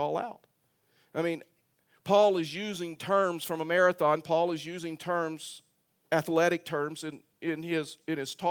all out. I mean, Paul is using terms from a marathon. Paul is using terms, athletic terms, in, in, his, in his